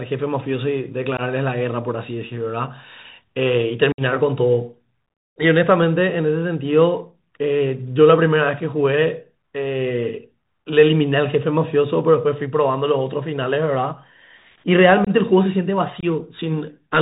jefe mafioso y declararles la guerra, por así decirlo, ¿verdad? Eh, y terminar con todo. Y honestamente, en ese sentido, eh, yo la primera vez que jugué, eh, le eliminé al jefe mafioso, pero después fui probando los otros finales, ¿verdad? Y realmente el juego se siente vacío sin